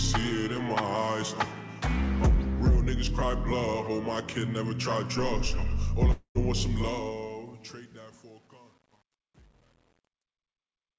see it in my eyes. Uh, real niggas cry blood. Oh, my kid never tried drugs. Uh, all was some love. Trade that for a gun. Uh, back on me now, remember back then